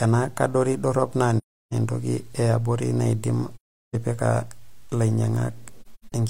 ena kadori dorop naa entoki eebori naidim atipika lainyangak